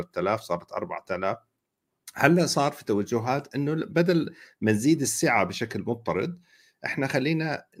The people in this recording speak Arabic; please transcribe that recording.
3000 صارت 4000 هلا صار في توجهات انه بدل ما نزيد السعه بشكل مضطرد احنا خلينا